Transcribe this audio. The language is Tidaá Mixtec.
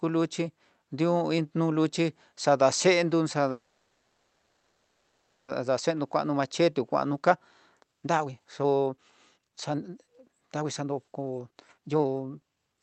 kuluxhi ño iin kuluxhi xadaxendo a chendo kuando machete kuanuka, xangui xo'ó ndangui xando koo yo'ó